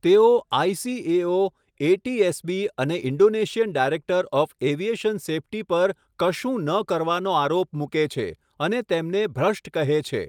તેઓ ICAO, ATSB, અને Indonesian director of aviation safety પર 'કશું ન કરવાનો' આરોપ મૂકે છે, અને તેમને 'ભ્રષ્ટ' કહે છે.